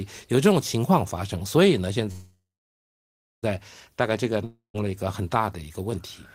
里有这种情况发生？所以呢，现在大概这个呢了一个很大的一个问题。